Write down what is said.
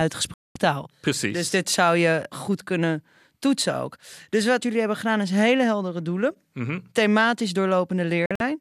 uit gesproken taal. Precies. Dus dit zou je goed kunnen toetsen ook. Dus wat jullie hebben gedaan is hele heldere doelen. Mhm. Thematisch doorlopende leerlijn.